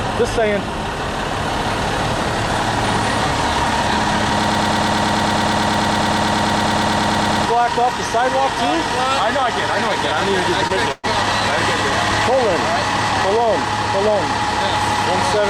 just saying. blocked off the sidewalk too? I know I did, I know I did. I need to get permission. Poland, Cologne, Cologne,